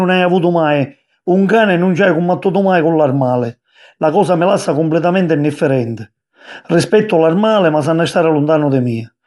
nun haju avutu mai un cani e nun ci haju cummattutu mai cu l'armali. La cosa mi lassa cumpletamenti indifferenti. Rispettu l’armali ma s’hannu a stari luntanu di mia.